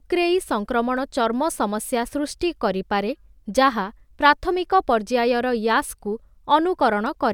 ducreyi ସଂକ୍ରମଣ ଚର୍ମ ସମସ୍ୟା ସୃଷ୍ଟି କରିପାରେ ଯାହା ପ୍ରାଥମିକ ପର୍ଯ୍ୟାୟର ୟାସ୍‌କୁ ଅନୁକରଣ